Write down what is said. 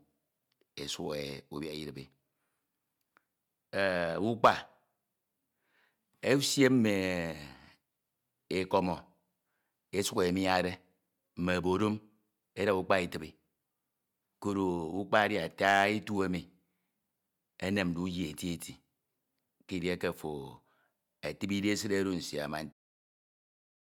esuk e ubiak idibi. ee Ukpa esie mmo iko̱mọ esuk emiade mme obodon eda ukpa etibi koro ukpa edi ata etu emi enemde uyi eti eti eti kidieke ofo etibide esid oro nsie ama nte etibide obodom